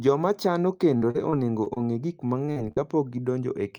Joma chano kendore onego ong'e gik mang'eny kapok gidonjo e